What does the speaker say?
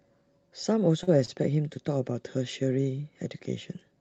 some also expect him to talk about tertiary education